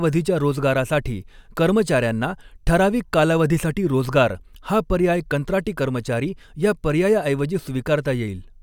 कालावधीच्या रोजगारासाठी कर्मचाऱ्यांना ठराविक कालावधीसाठी रोजगार हा पर्याय कंत्राटी कर्मचारी या पर्यायाऐवजी स्वीकारता येईल.